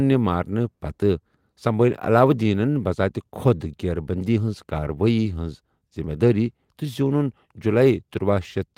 نہِ مارنہٕ پتہٕ، سمبٲل علاؤالدینن بَزاتہِ خۄد گیرٕ بٔنٛدی ہنٛز کاروٲیی ہُنٛز ذمہٕ دٲری تہٕ زِیوُنُن جوٗلایہ تٔرۄہَ شیتھ